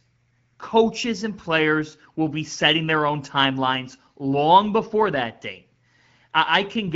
coaches and players will be setting their own timelines long before that date. I can